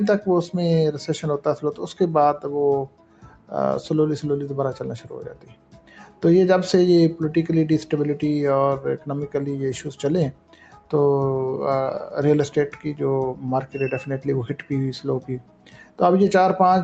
तक वो उसमें रिसेशन होता है स्लो तो उसके बाद वो स्लोली स्लोली दोबारा चलना शुरू हो जाती है तो ये जब से ये पोलिटिकली डिस्टेबिलिटी और इकनॉमिकली ये इश्यूज़ चले तो रियल इस्टेट की जो मार्केट है डेफिनेटली वो हिट भी हुई स्लो भी तो अभी ये चार पाँच